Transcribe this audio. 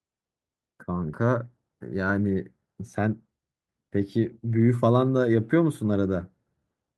Kanka yani sen peki büyü falan da yapıyor musun arada?